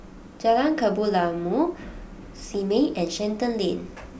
Jalan Kebun Limau Simei and Shenton Lane